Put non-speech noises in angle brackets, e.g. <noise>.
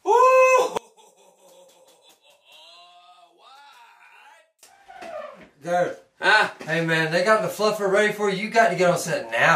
Ooh! <laughs> Gareth. Ah. Hey man, they got the fluffer ready for you. You got to get on set now.